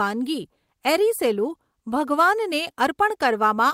વાનગી એરિસેલુ ભગવાનને અર્પણ કરવામાં